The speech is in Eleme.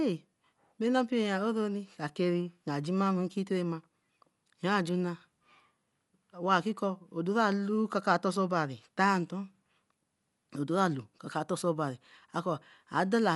ba na mpio aro oni kere ma jimaru. Owa kiko odora loo toton obari tai nton, odora aloo kaka tonseobari, akor a dala